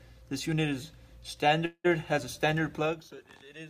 This unit is standard, has a standard plug, so it is